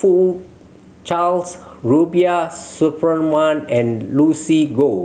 Fook Charles Rubiah Suparman and Lucy Goh